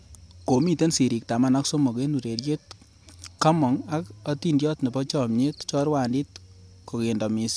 Komitei sirik taman ak somok eng ureriet kamong ak atindiot nebo chamnyet ,chorwandit kokendo missing